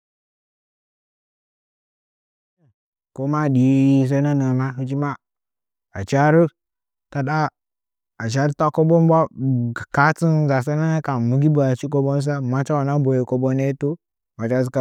kobon mannɚ koma ɗɨhi sɚnɚnɚɚ ma achi har tada kobo kaatinga sɚnɚ kam magi bwayachi sɚnɚ kam macha una boye kobon nɚto machi dzɨ ka